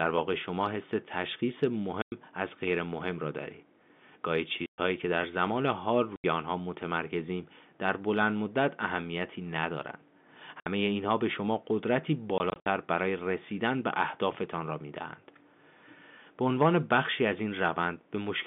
در واقع شما حس تشخیص مهم از غیر مهم را دارید گاهی چیزهایی که در زمان حال روی آنها متمرکزیم در بلند مدت اهمیتی ندارند همه اینها به شما قدرتی بالاتر برای رسیدن به اهدافتان را میدهند به عنوان بخشی از این روند به مشکلات